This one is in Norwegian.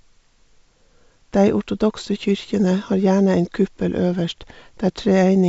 Dei ortodokse kyrkjene har gjerne ein kuppel øverst, der treeininga